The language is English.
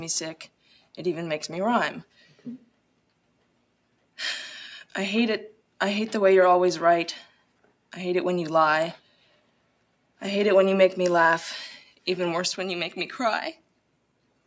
me sick. It even makes me rhyme. I hate it. I hate the way you're always right. I hate it when you lie. I hate it when you make me laugh. Even worse when you make me cry.